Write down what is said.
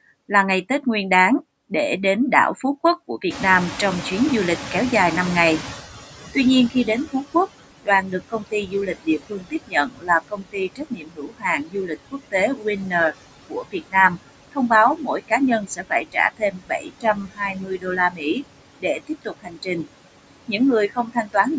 là ngày Tết Nguyên Đán – để đến đảo Phú Quốc của Việt Nam trong chuyến du lịch kéo dài 5 ngày. Tuy nhiên khi đến Phú Quốc, đoàn được công ty du lịch địa phương tiếp nhận là công ty trách nhiệm hữu hạn du lịch quốc tế Winner của Việt Nam thông báo mỗi cá nhân sẽ phải trả thêm 720 đô la Mỹ để tiếp tục hành trình. Những người không thanh toán